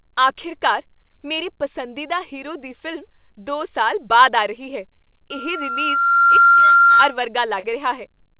ਅਖੀਰਕਾਰ, ਮੇਰੇ ਪਸੰਦੀਦਾ ਹੀਰੋ ਦੀ ਫ਼ਿਲਮ ਦੋ ਸਾਲ ਬਾਅਦ ਆ ਰਹੀ ਹੈ, ਇਹ ਰਿਲੀਜ਼ ਇੱਕ ਤਿਉਹਾਰ ਵਰਗਾ ਲੱਗ ਰਿਹਾ ਹੈ